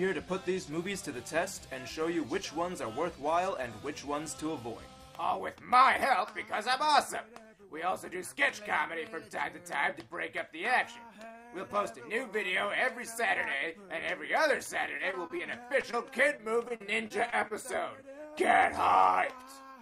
here to put these movies to the test and show you which ones are worthwhile and which ones to avoid. All with my help because I'm awesome! We also do sketch comedy from time to time to break up the action. We'll post a new video every Saturday, and every other Saturday will be an official Kid Movie Ninja episode. Get hyped!